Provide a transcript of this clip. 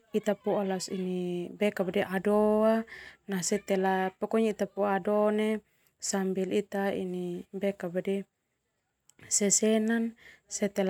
poa ado neu leo setelah ndia sesena sampe